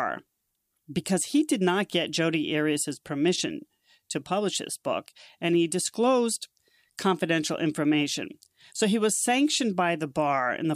because he did not get Jodi Arias's permission to publish his book, and he disclosed confidential information. So he was sanctioned by the bar in the